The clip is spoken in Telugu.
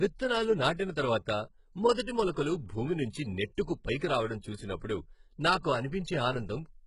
విత్తనాలు నాటిన తర్వాత మొదటి మొలకలు భూమినుంచి నెట్టుకు పైకిరావటం చూసినప్పుడు నాకు అనిపించే ఆనందం